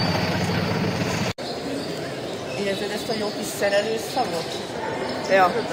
Érzed ezt a jó kis szerelő szagot? Ja,